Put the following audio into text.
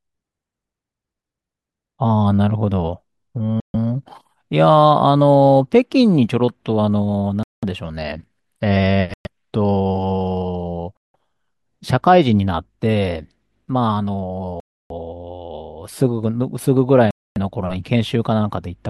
ああ、なるほど。うーん。いやー、あの、北京にちょろっと、あの、なんでしょうね。えーっと、社会人になって、まあ、あの、すぐの、すぐぐらいの頃に研修かなんかで行った